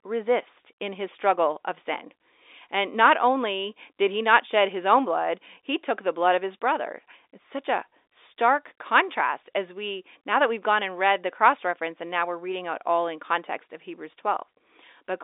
resist in his struggle of sin. And not only did he not shed his own blood, he took the blood of his brother. It's such a stark contrast as we, now that we've gone and read the cross reference and now we're reading out all in context of Hebrews 12. But